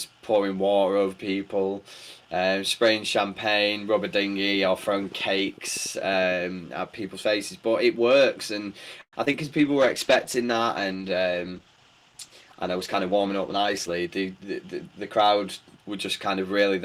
pouring water over people, um, spraying champagne, rubber dinghy, or throwing cakes um, at people's faces. But it works, and I think because people were expecting that, and um, and I was kind of warming up nicely, the, the, the crowd were just kind of really